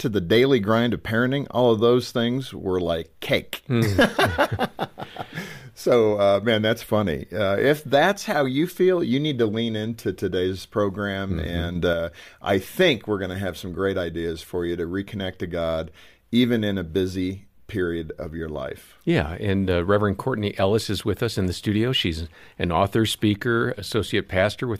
to the daily grind of parenting, all of those things were like cake. Mm. so, uh, man, that's funny. Uh, if that's how you feel, you need to lean into today's program. Mm-hmm. And uh, I think we're going to have some great ideas for you to reconnect to God, even in a busy period of your life. Yeah, and uh, Reverend Courtney Ellis is with us in the studio. She's an author, speaker, associate pastor with